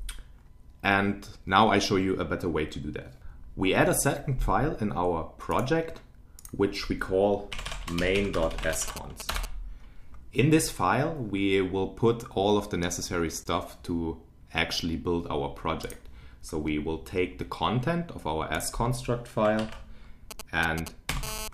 And now I show you a better way to do that. We add a second file in our project, which we call main.scons. In this file, we will put all of the necessary stuff to actually build our project. So we will take the content of our s construct file and